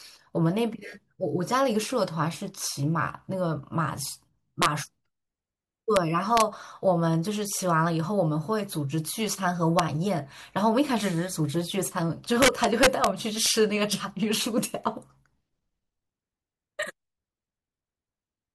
我们那边我我加了一个社团是骑马，那个马是对，然后我们就是骑完了以后，我们会组织聚餐和晚宴，然后我们一开始只是组织聚餐，之后他就会带我们去吃那个炸鱼薯条。